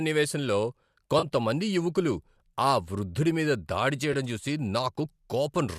సన్నివేశంలో కొంతమంది యువకులు ఆ వృద్ధుడి మీద దాడి చేయడం చూసి నాకు కోపం